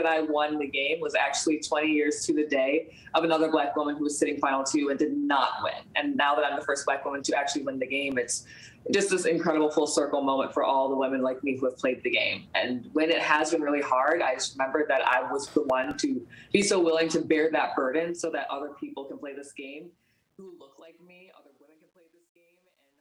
I won the game was actually 20 years to the day of another black woman who was sitting final two and did not win. And now that I'm the first black woman to actually win the game, it's just this incredible full circle moment for all the women like me who have played the game. And when it has been really hard, I just remembered that I was the one to be so willing to bear that burden so that other people can play this game who look like me, other women can play this game and